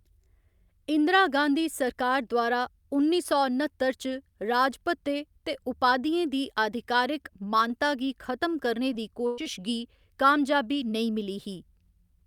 इंदिरा गांधी सरकार द्वारा उन्नी सौ न्ह्‌त्तर च राजभत्ते ते उपाधियें दी आधिकारिक मानता गी खत्म करने दी कोशश गी कामयाबी नेईं मिली ही।